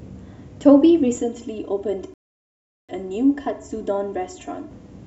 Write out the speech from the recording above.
Tobi recently opened a new Katsudon restaurant